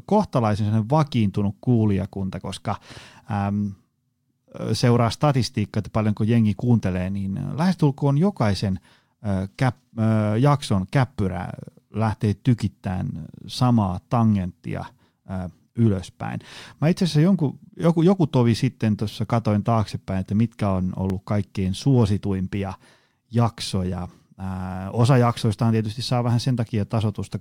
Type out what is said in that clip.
kohtalaisen vakiintunut kuulijakunta, koska ähm, seuraa statistiikkaa, että paljonko jengi kuuntelee, niin lähestulkoon jokaisen äh, käp, äh, jakson käppyrä lähtee tykittämään samaa tangenttia äh, ylöspäin. Mä itse asiassa jonkun, joku, joku tovi sitten tuossa katoin taaksepäin, että mitkä on ollut kaikkein suosituimpia jaksoja. Ää, osa jaksoista on tietysti saa vähän sen takia tasotusta,